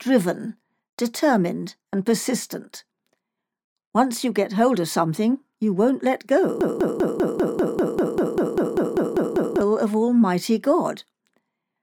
driven determined and persistent. Once you get hold of something, you won't let go. will of Almighty God?